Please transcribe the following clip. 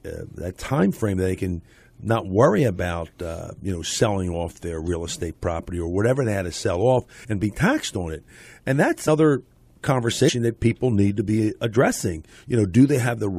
uh, that time frame that they can not worry about, uh, you know, selling off their real estate property or whatever they had to sell off and be taxed on it? And that's another conversation that people need to be addressing. You know, do they have the